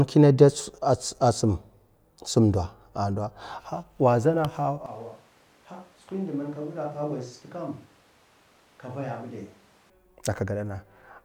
kina de a, samd ndo wazana a, wa skwi indi man ka gwad sat kam kavaya bide'a,